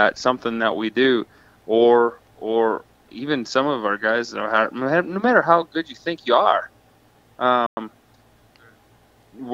at something that we do, or or even some of our guys, no matter how good you think you are, um, we're